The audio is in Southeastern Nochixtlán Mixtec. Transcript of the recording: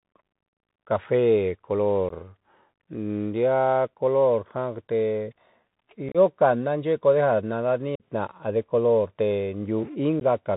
cafe color ndiaa color jate iioka naaxe'e kodeja naatni'itna'ade te ndiuu ingaka